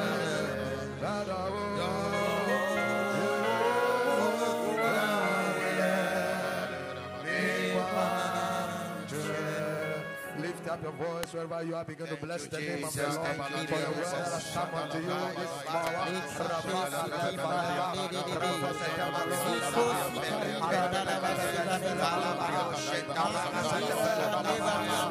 place wherever you are, begin to bless the name of the Lord. For the word that has come unto you